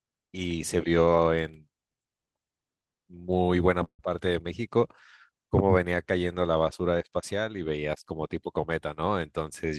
y se vio en muy buena parte de México cómo venía cayendo la basura espacial y veías como tipo cometa, ¿no? Entonces